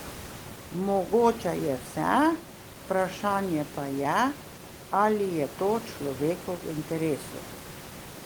Mogoče je vse, vprašanje pa je, ali je to človeku v interesu.